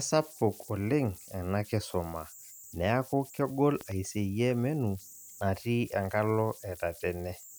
Kesapuk oleng' ena kisuma , neaku kegol aiseyie menu natii enkalo etatene